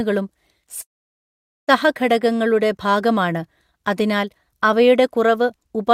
സഹഘടകങ്ങളുടെ ഭാഗമാണ് അതിനാൽ അവയുടെ കുറവ്